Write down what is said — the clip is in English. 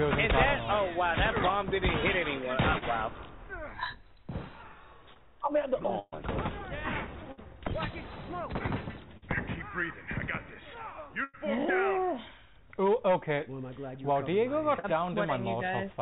And that, oh wow, that bomb didn't hit anyone. Oh wow. I mean, the, oh my god. Watch it smoke. Keep breathing. I got this. Uniform down. Oh, okay. Well, Diego got sound in my Molotov